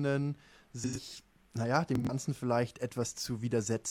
sich, naja, dem Ganzen vielleicht etwas zu widersetzen